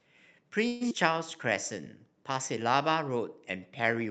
Prince Charles Crescent Pasir Laba Road and Parry